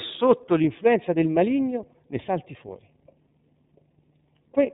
sotto l'influenza del maligno ne salti fuori. Que-